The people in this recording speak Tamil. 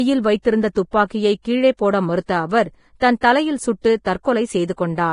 கையில் வைத்திருந்த துப்பாக்கியை கீழே போட மறுத்த அவர், தன் தலையில் சுட்டு தற்கொலை செய்து கொண்டார்.